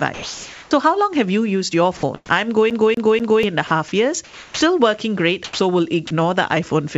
advice. So how long have you used your phone? I'm going and a half half years. Still working great, so we'll ignore the iPhone